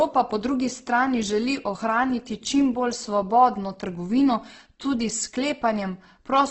Evropa po drugi strani želi ohraniti čim bolj svobodno trgovino, tudi s sklepanjem